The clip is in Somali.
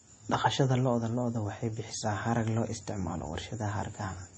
Dhaqashada lo'da lo'da waxay bixisaa harag loo isticmaalo warshadaha hargaha.